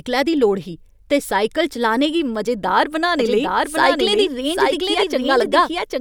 साइकलै दी लोड़ ही ते साइकल चलाने गी मजेदार बनाने लेई साइकलें दी रेंज दिक्खियै चंगा लग्गा।